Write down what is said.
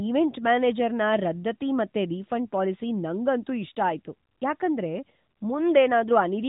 event ಮ್ಯಾನೇಜರ್ನ ರದ್ದತಿ ಮತ್ತು ರಿಫಂಡ್ ಪಾಲಿಸಿ ನಂಗಂತೂ ಇಷ್ಟ ಆಯ್ತು ಯಾಕಂದ್ರೆ ಮುಂದ್ ಏನಾದ್ರು